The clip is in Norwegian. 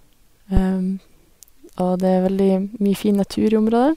Og det er veldig mye fin natur i området.